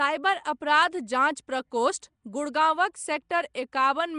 cyber अपराध जाँच प्रकोष्ठ गुड़गाँवक सेक्टर एकाबन